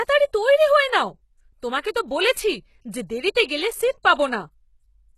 তাড়াতাড়ি তৈরি হয়ে নাও! তোমাকে তো বলেছি যে দেরিতে গেলে সীট পাবো না।